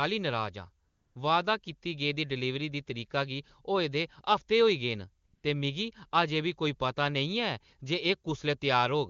चाल्ली नराज आं। वादा कीती गेदी डलीवरी दी तरीका गी होए दे हफ्ते होई गे न, ते मिगी अजेंं बी कोई पता नेईं ऐ जे एह् कुसलै त्यार होग।